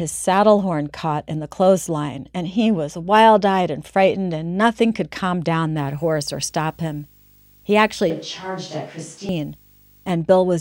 his saddle horn caught in the clothesline, and he was wild eyed and frightened, and nothing could calm down that horse or stop him. He actually charged at Christine, and Bill was